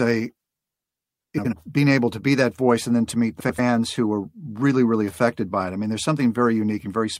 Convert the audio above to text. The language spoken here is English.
a you know, being able to be that voice and then to meet the fans who were really, really affected by it. I mean, there's something very unique and very